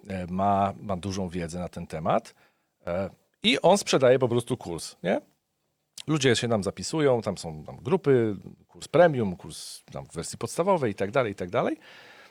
ma, ma dużą wiedzę na ten temat i on sprzedaje po prostu kurs, nie? Ludzie się tam zapisują, tam są tam grupy, kurs premium, kurs tam w wersji podstawowej i tak dalej, i tak dalej.